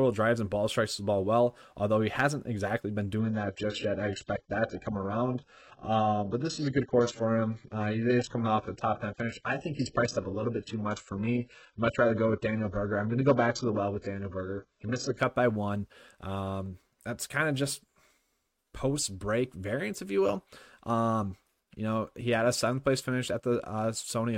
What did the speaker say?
total drives and ball strikes the ball well, although he hasn't exactly been doing that just yet. I expect that to come around. Um, but this is a good course for him. Uh, he is coming off a top 10 finish. I think he's priced up a little bit too much for me. I'd much rather go with Daniel Berger. I'm going to go back to the well with Daniel Berger. He missed the cut by one. Um, that's kind of just post break variance, if you will. Um, you know, he had a seventh place finish at the uh, Sony